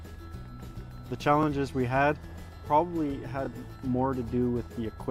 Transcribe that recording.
The challenges we had probably had more to do with the equipment.